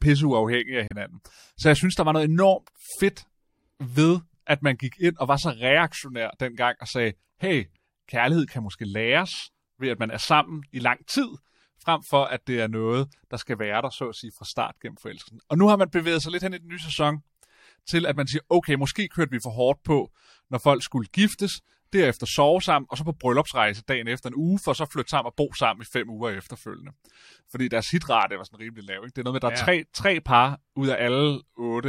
pisseuafhængige af hinanden. Så jeg synes, der var noget enormt fedt ved at man gik ind og var så reaktionær dengang og sagde, hey, kærlighed kan måske læres ved, at man er sammen i lang tid, frem for at det er noget, der skal være der, så at sige, fra start gennem forelskelsen. Og nu har man bevæget sig lidt hen i den nye sæson, til at man siger, okay, måske kørte vi for hårdt på, når folk skulle giftes, derefter sove sammen, og så på bryllupsrejse dagen efter en uge, for så flytte sammen og bo sammen i fem uger efterfølgende. Fordi deres hitrate var sådan rimelig lav. Ikke? Det er noget med, at der ja. er tre, tre par ud af alle otte